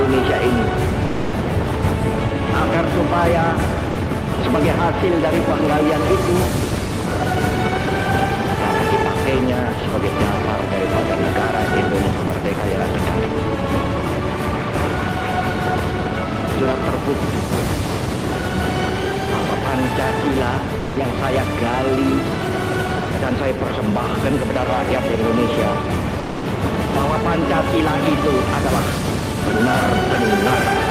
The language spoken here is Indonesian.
Indonesia ini agar supaya sebagai hasil dari penggalian itu bahkan kepada rakyat Indonesia bahwa Pancasila itu adalah benar-benar